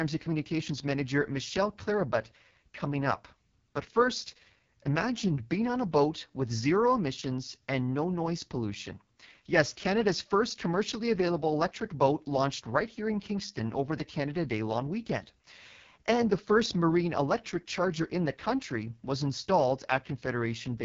and Communications Manager Michelle Clarabut coming up. But first, imagine being on a boat with zero emissions and no noise pollution. Yes, Canada's first commercially available electric boat launched right here in Kingston over the Canada Day long weekend. And the first marine electric charger in the country was installed at Confederation